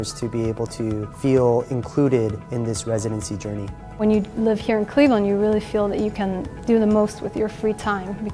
to be able to feel included in this residency journey. When you live here in Cleveland, you really feel that you can do the most with your free time